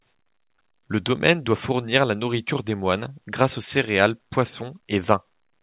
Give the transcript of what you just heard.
Le domaine doit fournir la nourriture des moines, grâce aux céréales, poissons et vins.